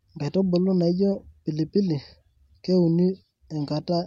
Nkaitubulu naijo pilipili keuni enkata